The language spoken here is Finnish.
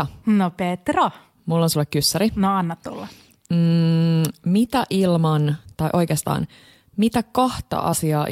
No Petra. Mulla on sulle kyssäri. No anna tulla. Mm, mitä ilman, tai oikeastaan, mitä kahta asiaa